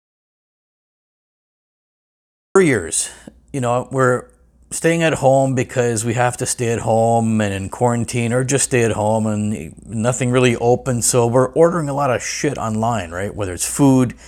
couriers, you know, we're staying at home because we have to stay at home and in quarantine or just stay at home and nothing really open. So we're ordering a lot of shit online, right? Whether it's food,